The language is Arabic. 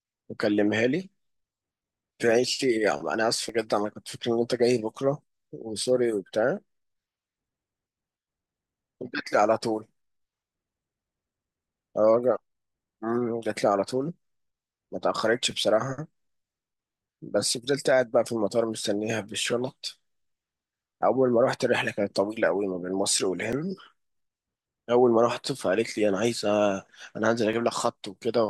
وكلمها لي قالت لي يعني انا اسف جدا انا كنت فاكر ان انت جاي بكره وسوري وبتاع جات لي على طول اه جا- مم، جات لي على طول ما تاخرتش بصراحه بس فضلت قاعد بقى في المطار مستنيها بالشنط اول ما رحت الرحله كانت طويله قوي ما بين مصر والهند اول ما رحت فقالت لي انا عايزه انا هنزل اجيب لك خط وكده